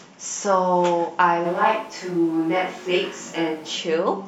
so I like to Netflix and chill